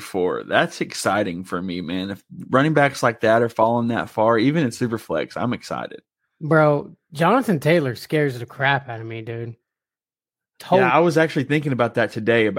4. That's exciting for me, man. If running backs like that are falling that far, even in Superflex, I'm excited. Bro, Jonathan Taylor scares the crap out of me, dude. Totally. Yeah, I was actually thinking about that today about